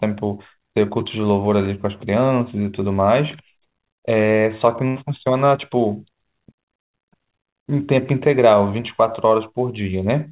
tempo ter culto de louvor ali com as crianças e tudo mais. É, só que não funciona, tipo, em tempo integral, 24 horas por dia, né?